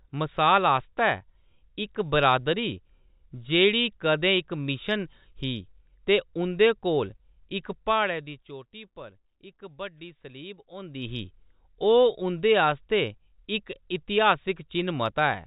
मसाल आस्तै, इक बिरादरी जेह्‌‌ड़ी कदें इक मिशन ही ते उंʼदे कोल इक प्हाड़ै दी चोटी पर इक बड्डी सलीब होंदी ही, ओह्‌‌ उं’दे आस्तै इक इतिहासिक चिʼन्न मता ऐ।